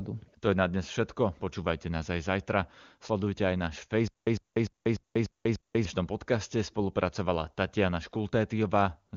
To je na dnes všetko. Počúvajte nás aj zajtra. Sledujte aj náš Facebook dnešnom podcaste spolupracovala Tatiana Škultétiová.